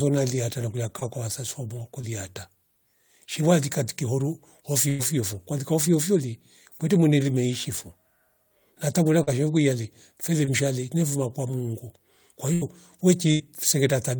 sonalia hata likunaria kaa kwasa shobo kuli hata, shiwalika katike horu hofi hofio ofyvo kwalika ofyo fyole kwete muni rimeishi vo na tangula kazsho kwiyali firi mshale nivuma kwa mungu kwa hio kweche fsengeta tabia